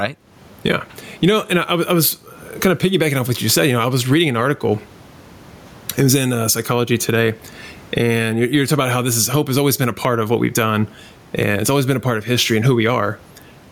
right? Yeah, you know, and I, I was kind of piggybacking off what you said. You know, I was reading an article. It was in uh, Psychology Today, and you're, you're talking about how this is hope has always been a part of what we've done, and it's always been a part of history and who we are.